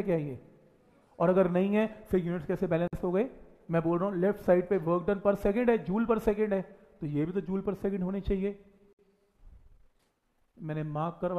क्या ये और अगर नहीं है फिर यूनिट्स कैसे बैलेंस हो गए मैं बोल रहा हूँ लेफ्ट साइड पे वर्क डन पर सेकेंड है जूल पर सेकेंड है तो ये भी तो जूल पर सेकेंड होने चाहिए मैंने मार्क करवाया